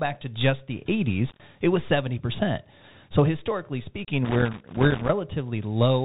back to just the 80s, it was 70%. So historically speaking, we're we're in relatively low